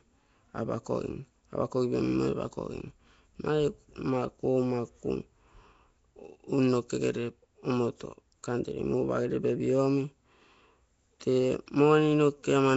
apakogin apakogin minmoi apakogin. Nagai nomaku oumaku ung nokegere omoto kantri nokegere mugupa gere pepio omi tee moni noke